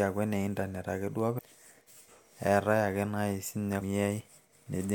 aaku ene internet ake duo eetay ake nai siinye naitumiay nijing